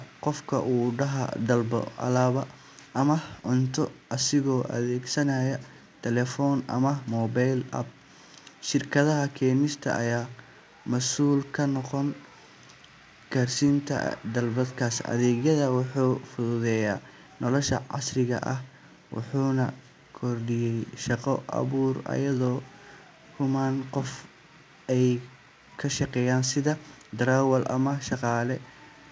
qofka uu dalbado alaab ama cunto isagoo adeegsanaya telefoon ama mobile app, shirkadda keenista ayaa masuul ka noqota gaarsiinta dalabkaas. Adeeggan wuxuu fududeeyay nolosha casriga ah wuxuuna kordhiyay shaqo abuurka, iyadoo kumanaan qof ay ka shaqeeyaan sidii darawal ama shaqaale